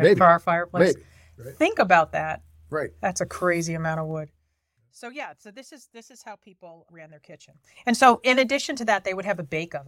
Maybe. for our fireplace. Maybe. Right. Think about that. Right. That's a crazy amount of wood. So yeah, so this is this is how people ran their kitchen. And so in addition to that, they would have a bake oven